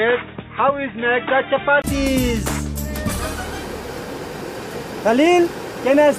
Yes, how is Magda chapatis? Khalil, can I